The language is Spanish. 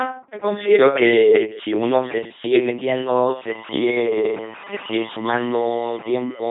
nada, considero que si uno se sigue metiendo, se sigue, le sigue sumando tiempo,